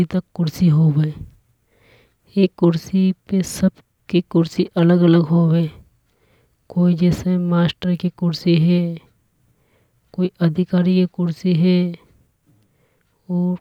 बड़ी होवे एक कुर्सी पे सब की कुर्सी अलग अलग होवे। कोई जैसे मास्टर की कुर्सी हे कोई अधिकारी की कुर्सी हे और